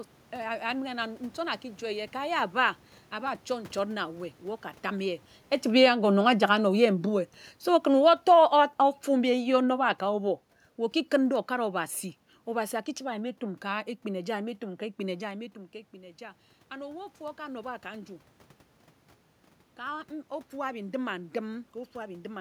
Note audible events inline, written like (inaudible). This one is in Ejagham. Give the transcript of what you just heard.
(hesitation) nson̄ aki joe ye ka ye aba aba chort-nchort na weh weh oka tame ye achibe nga ye ajak ano ye mbue so ken ye otor ofu mbi éye onoba ka oba weh oki kún ndó okare obhasi obhasi aki chibe ayima etum ka ekpin eja eyima etum ka ekpin eja ayima etum ka ekpin eja and ebu ofu oka-nob-a ka nju ka ofu abi ndim-a-ndim ka ofu abi ndim-a